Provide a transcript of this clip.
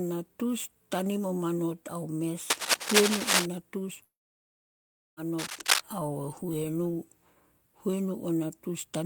natus tanim o manot ao mes, huenu o natus manot ao huenu, huenu o natus